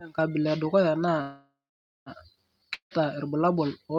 Ore enkabila edukuya naa naa keeta irbulabol